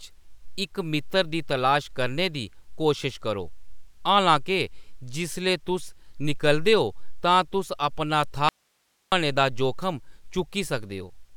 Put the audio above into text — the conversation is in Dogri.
च इक मित्तर दी तलाश करने दी कोशश करो, हालांके जिसलै तुस निकलदे ओ तां तुस अपना थाह्‌‌‌र मुहाने दा जोखम चुक्की सकदे ओ।